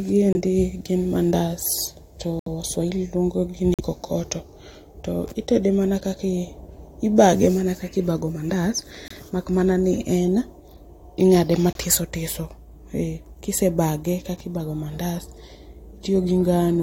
gi endi gin mandas, to swahili luongo gi ni kokoto. to itede mana kaki ibage mana kaka ibago mandas mak mana ni en ing'ade matisotiso ki isebage kaka ibago mandas itiyo gi ngano,